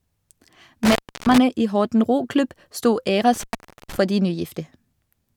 i Horten roklubb sto æresvakt for de nygifte.